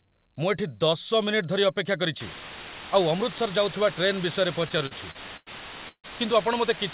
ମୁଁ ଏଠି ୧୦ ମିନିଟ୍ ଧରି ଅପେକ୍ଷା କରିଛି, ଆଉ ଅମୃତସର ଯାଉଥିବା ଟ୍ରେନ୍ ବିଷୟରେ ପଚାରୁଛି, କିନ୍ତୁ ଆପଣ ମୋତେ କିଛି ଉତ୍ତର ଦେଉନାହାନ୍ତି,